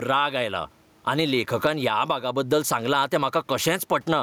राग आयला आनी लेखकान ह्या भागा बद्दल सांगलां तें म्हाका कशेंच पटना.